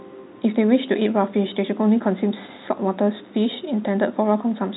if they wish to eat raw fish they should only consume saltwater fish intended for raw consumption